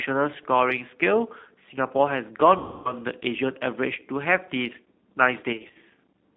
emotional scoring scale Singapore has gone beyond the Asian average to have these nice days